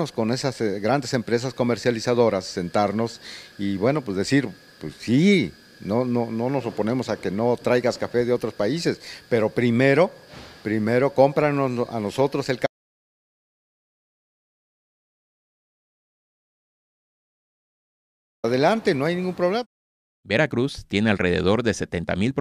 con esas eh, grandes empresas comercializadoras, sentarnos y, bueno, pues decir, pues sí, no, no, no nos oponemos a que no traigas café de otros países, pero primero, primero cómpranos a nosotros el adelante, no hay ningún problema. Veracruz tiene alrededor de 70.000